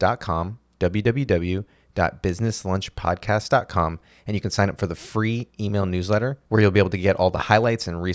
www.businesslunchpodcast.com. And you can sign up for the free email newsletter where you'll be able to get all the highlights and